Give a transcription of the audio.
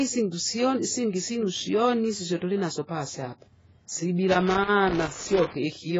isingu syoni isingi isinu syoni isisyo tulinasyo pasi apa, sibila maana sio kikioni,